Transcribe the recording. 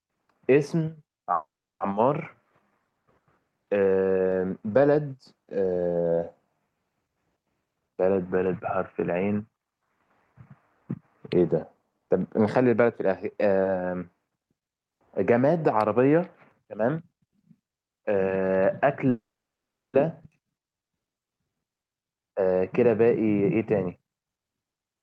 اسم عمار أم... بلد أم... بلد بلد بحرف العين ايه ده طب نخلي البلد في الاخر أم... جماد عربيه تمام أه... اكله أه... كده باقي ايه تاني